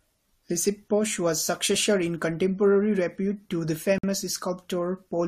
Lysippos was successor in contemporary repute to the famous sculptor